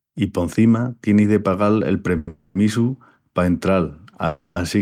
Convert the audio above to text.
I porcima tienis de pagal el premissu pa entral